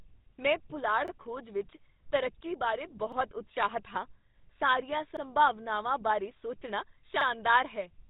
ਮੈਂ ਪੁਲਾੜ ਖੋਜ ਵਿੱਚ ਤਰੱਕੀ ਬਾਰੇ ਬਹੁਤ ਉਤਸ਼ਾਹਿਤ ਹਾਂ! ਸਾਰੀਆਂ ਸੰਭਾਵਨਾਵਾਂ ਬਾਰੇ ਸੋਚਣਾ ਸ਼ਾਨਦਾਰ ਹੈ।